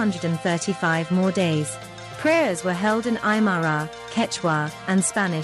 135 more days. Prayers were held in Aymara, Quechua, and Spanish.